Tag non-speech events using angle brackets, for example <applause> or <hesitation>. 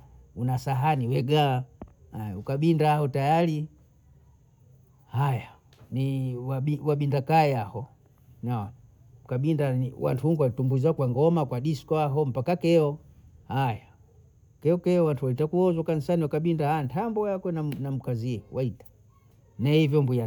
Una sahani we gawa, aya ukabinda hao tayari, haya ni wabinda kaya aho naona, ukabinda <hesitation> ni watungwa tumbwe zako ngoma kwa disko aho mpaka keo, aya keokeo watu waita kuuzu kansani kabinda <hesitation> antambo wako <hesitation> na- namkazie waita na ivyombo ya